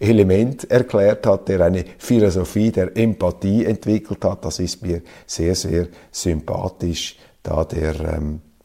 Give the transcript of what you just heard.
Element erklärt hat, der eine Philosophie der Empathie entwickelt hat. Das ist mir sehr, sehr sympathisch, da der ähm,